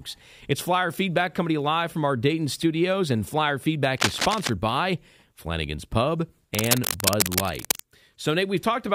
It's Flyer Feedback coming to you live from our Dayton studios, and Flyer Feedback is sponsored by Flanagan's Pub and Bud Light. So, Nate, we've talked